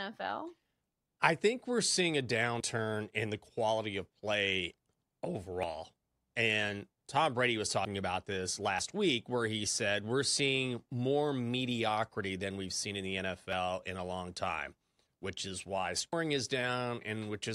NFL? I think we're seeing a downturn in the quality of play overall. And Tom Brady was talking about this last week, where he said, We're seeing more mediocrity than we've seen in the NFL in a long time, which is why scoring is down and which